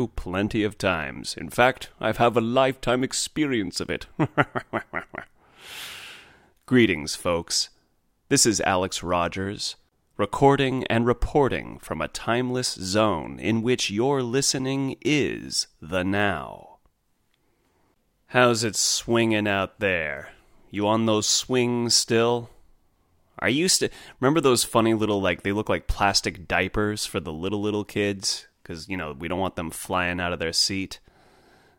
plenty of times. In fact, I've have a lifetime experience of it. Greetings, folks. This is Alex Rogers, recording and reporting from a timeless zone in which your listening is the now. How's it swinging out there? You on those swings still? I used to remember those funny little like they look like plastic diapers for the little little kids because you know we don't want them flying out of their seat.